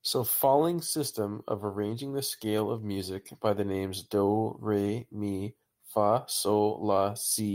Solfaing system of arranging the scale of music by the names do, re, mi, fa, sol, la, si